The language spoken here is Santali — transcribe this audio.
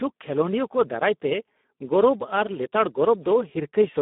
ᱠᱷᱮᱞᱳᱰᱤᱭᱟᱹ ᱠᱚ ᱫᱟᱨᱟᱭ ᱛᱮ ᱜᱚᱨᱚᱵ ᱟᱨ ᱞᱮᱛᱟᱲ ᱜᱚᱨᱚᱵ ᱫᱚ ᱦᱤᱨᱠᱟᱹᱭ